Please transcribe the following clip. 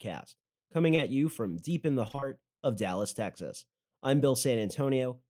podcast, coming at you from deep in the heart of Dallas, Texas. I'm Bill San Antonio.